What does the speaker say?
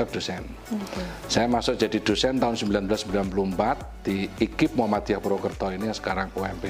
dosen okay. saya masuk jadi dosen tahun 1994 di IKIP Muhammadiyah Purwokerto ini yang sekarang UMP